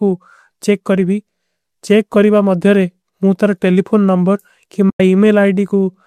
କୋ check କରେଭୀ check କରେବା। ମଦ୍ଯରେ ମୁଝେ ତାରା ଟେଲିଫୋନ ନମବର କେଂବା ଇମେଲ ଆଇଡୀ କୋ